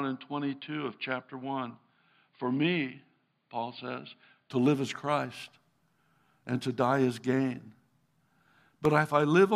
and 22 of chapter 1 For me, Paul says, to live is Christ, and to die is gain. But if I live